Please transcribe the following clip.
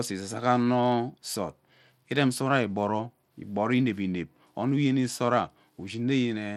izaza ano sot irem sora igboro igboro inep inep ono sora ushi nneyene